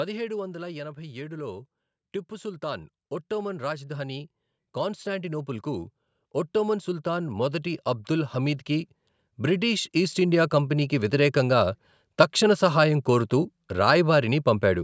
పదిహేడు వందల ఎనభై ఏడులో, టిప్పు సుల్తాన్ ఒట్టోమన్ రాజధాని కాన్స్టాంటినోపుల్కు, ఒట్టోమన్ సుల్తాన్ మొదటి అబ్దుల్ హమీద్కి, బ్రిటిష్ ఈస్ట్ ఇండియా కంపెనీకి వ్యతిరేకంగా తక్షణ సహాయం కోరుతూ రాయబారిని పంపాడు.